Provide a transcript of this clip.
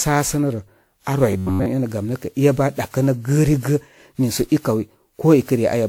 səsənərə. Aa rwidə marəm enə gam nə kə ébə aa ɗa kənə gəri gə niisə i kaw ko ikə re aya